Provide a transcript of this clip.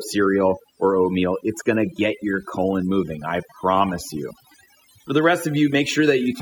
of cereal or oatmeal, it's going to get your colon moving. I promise you. For the rest of you, make sure that you